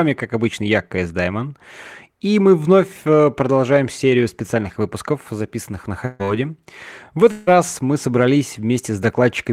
как обычно, я, КС Даймон. И мы вновь э, продолжаем серию специальных выпусков, записанных на Хайлоуде. В этот раз мы собрались вместе с докладчиками